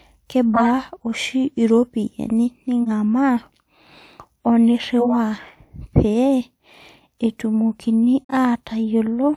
kebaa oshi iropiyiani. ningamaa oniriwaa. pee etumokini aatayiolo